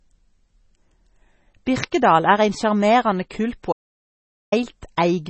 Birkedal er ein sjarmerande kultpoet heilt eigne